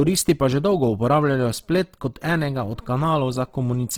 Teroristi pa že dolgo uporabljajo splet kot enega od kanalov za komuniciranje.